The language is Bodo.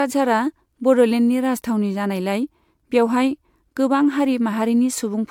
क'क्राझारा बड'लेण्डनि राजथावनि जानायलाय बेवहाय गोबां हारि माहारिनि सुबुंफोर